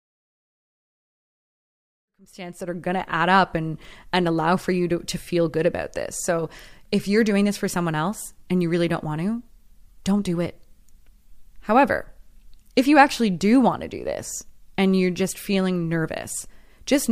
requires a lot of trust and a lot of circumstance that are going to add up and and allow for you to, to feel good about this. So if you're doing this for someone else and you really don't want to, don't do it. However, if you actually do want to do this and you're just feeling nervous, just